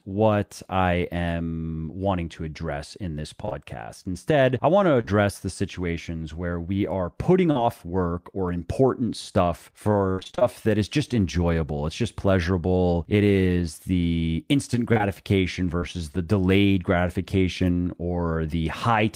what I am wanting to address in this podcast. Instead, I want to address the situations where we are putting off work or important stuff for stuff that is just enjoyable, it's just pleasurable, it is the instant gratification versus the delayed gratification or the high